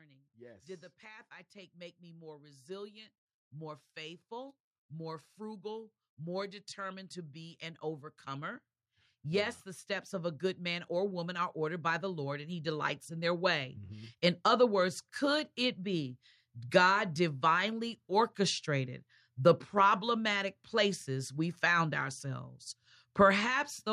learning? Yes. Did the path I take make me more resilient, more faithful, more frugal, more determined to be an overcomer? Yes, yeah. the steps of a good man or woman are ordered by the Lord and he delights in their way. Mm-hmm. In other words, could it be God divinely orchestrated the problematic places we found ourselves Perhaps